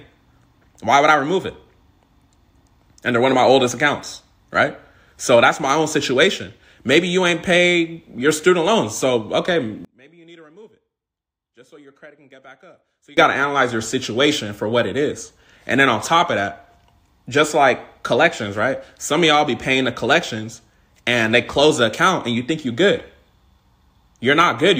Why would I remove it? And they're one of my oldest accounts, right? So that's my own situation. Maybe you ain't paid your student loans. So, okay, maybe you need to remove it just so your credit can get back up. So, you got to analyze your situation for what it is. And then on top of that, just like collections, right? Some of y'all be paying the collections and they close the account and you think you're good. You're not good.